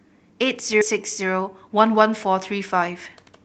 eight zero six zero one one four three five